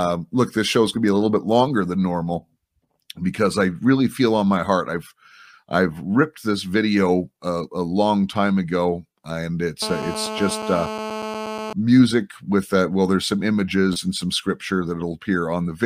um, look, this show is going to be a little bit longer than normal because I really feel on my heart I've I've ripped this video uh, a long time ago, and it's uh, it's just uh, music with that. Well, there's some images and some scripture that'll appear on the